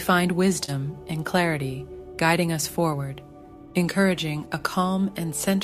find wisdom and clarity guiding us forward, encouraging a calm and centered